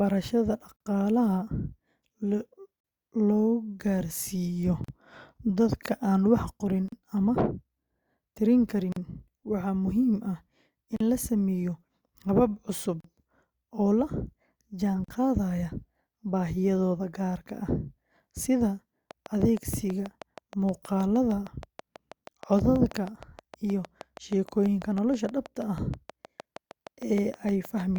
waxbarashada dhaqaalaha loogu gaarsiiyo dadka aan wax qorin ama tirin karin, waxaa muhiim ah in la sameeyo habab cusub oo la jaanqaadaya baahiyahooda gaarka ah, sida adeegsiga muuqaalada, codadka, iyo sheekooyinka nolosha dhabta ah ee ay fahmi